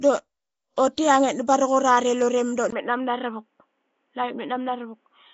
dut i yangip nani barak urari lure mudu utmit namnara vuk, mada utmit namnara